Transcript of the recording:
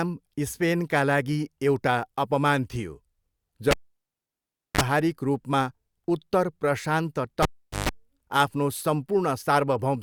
स्पेनका लागि एउटा अपमान थियो, व्यावहारिक रूपमा उत्तर प्रशान्त आफ्नो सम्पूर्ण सार्वभौमसत्ता